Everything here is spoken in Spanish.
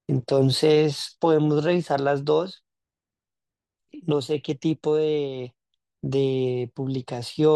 Entonces, podemos revisar las dos. No sé qué tipo de, de publicaciones